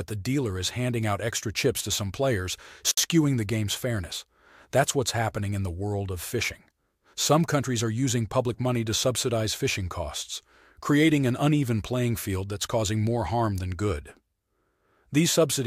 but the dealer is handing out extra chips to some players, skewing the game's fairness. That's what's happening in the world of fishing. Some countries are using public money to subsidize fishing costs creating an uneven playing field that's causing more harm than good. These subsidies